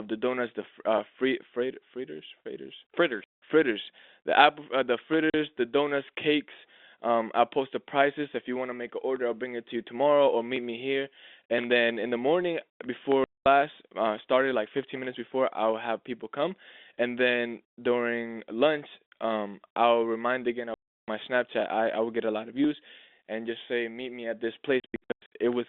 of the donuts, the uh, free frit fritters, fritters, fritters, fritters, the apple, uh, the fritters, the donuts, cakes. Um, I'll post the prices. If you want to make an order, I'll bring it to you tomorrow or meet me here. And then in the morning before class uh, started, like 15 minutes before, I'll have people come. And then during lunch, um, I'll remind again, I'll my Snapchat. I, I will get a lot of views and just say meet me at this place because it was